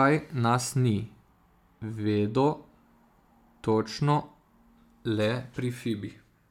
nas ni, vedo točno le pri Fibi.